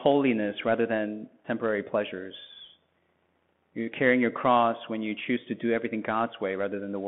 holiness rather than temporary pleasures. You're carrying your cross when you choose to do everything God's way rather than the